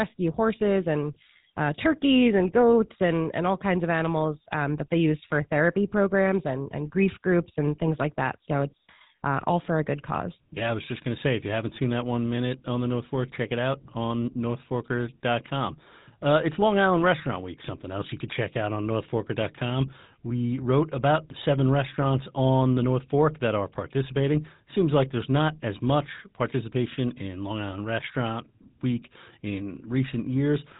rescue horses and uh, turkeys and goats and, and all kinds of animals um, that they use for therapy programs and, and grief groups and things like that. So it's uh, all for a good cause. Yeah, I was just going to say, if you haven't seen that one minute on the North Fork, check it out on northforker.com. Uh, it's Long Island Restaurant Week, something else you could check out on northforker.com. We wrote about the seven restaurants on the North Fork that are participating. Seems like there's not as much participation in Long Island restaurant week in recent years,